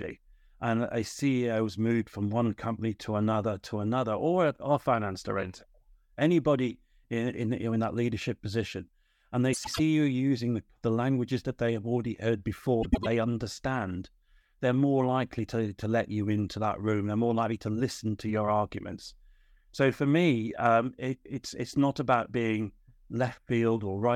and a CEO's moved from one company to another to another, or a finance director, anybody in, in, in that leadership position, and they see you using the, the, languages that they have already heard before that they understand, they're more likely to, to let you into that room. They're more likely to listen to your arguments. So for me, um, it, it's it's not about being left field or right